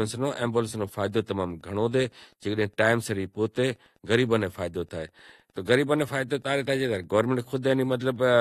ایمبولینس نو فائدو تھے۔ تو غریباں ناں فائدو تا رے تھائیسے جنیں گورمینٹ خود مطلب